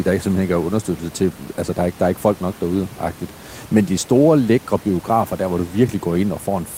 der simpelthen ikke er understøttelse til, altså der er ikke, der er ikke folk nok derude, agtigt. Men de store, lækre biografer, der hvor du virkelig går ind og får en